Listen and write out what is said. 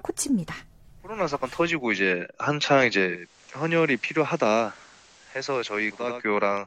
코치입니다. 코로나 사건 터지고 이제 한창 이제 헌혈이 필요하다 해서 저희 고등학교랑